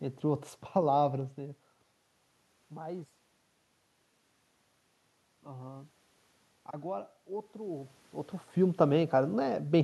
Entre outras palavras, né? Mas. Aham. Agora, outro, outro filme também, cara. Não é bem